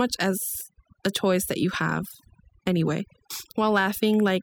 much as a choice that you have anyway, while laughing like